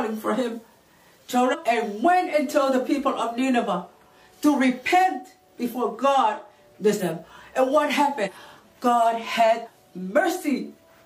for him, Jonah up and went and told the people of Nineveh to repent before God destroyed them. And what happened? God had mercy